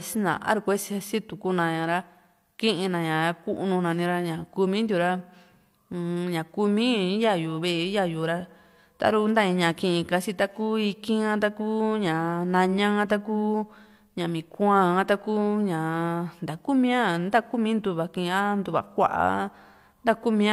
siasína a´ru kò´o siasítuku na ña ra kiína ña ra kúnuna ñá nira ña kumintiu ra ñá kúumí ya´yu ve´e ya´yu ra taru ntá íña kii kasi taku iki´n ha taku ña naña ha taku ñamí kua´n ha taku ñaa ntakúmia ntakúmii ntuva ki a ntuva ku´a a ntakúmia